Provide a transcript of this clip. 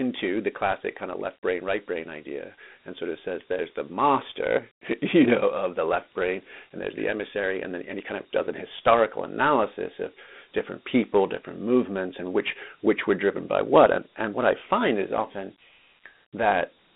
into the classic kind of left brain, right brain idea and sort of says there's the master, you know, of the left brain and there's the emissary. And then and he kind of does an historical analysis of different people, different movements and which, which were driven by what. And, and what I find is often that